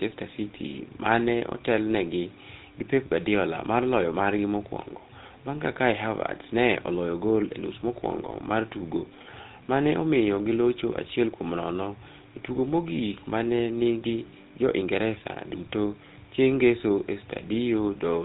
Manchester City ma ne otelnegi gi Pep Guardiola mar loyo margi mokkwongo bang' ka Kai Havertz ne oloyo gol e nusmokwongo mar tugo ma ne omiyo gilocho achiel kuom nono e tugo mogik ma ne nigi Jo-Ingresa duto chieng' Ngeso e Estadio Do